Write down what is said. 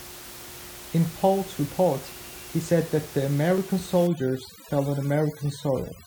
In Polk's report, he said that the American soldiers fell on American soil.